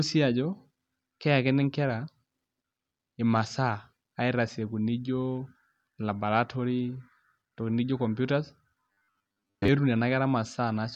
sii ajo keyakini nkera imasaa, aitasieku naijo labarotory intokitin naijo computers .pee etum nena kera imasaa nasioki